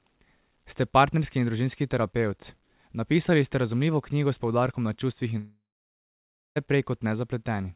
Ste partnerski in družinski terapevt, napisali ste razumljivo knjigo s poudarkom na čustvih prej kot nezapleteni.